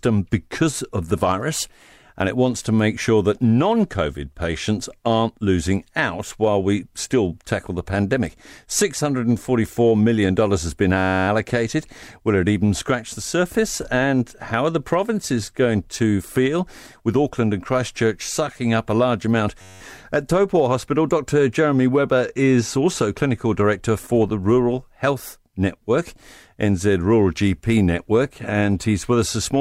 because of the virus and it wants to make sure that non COVID patients aren't losing out while we still tackle the pandemic. $644 million has been allocated. Will it even scratch the surface? And how are the provinces going to feel with Auckland and Christchurch sucking up a large amount? At Taupo Hospital, Dr. Jeremy Webber is also clinical director for the Rural Health Network, NZ Rural GP Network, and he's with us this